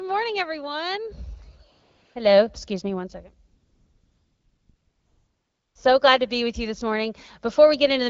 morning, everyone. Hello, excuse me one second. So glad to be with you this morning. Before we get into the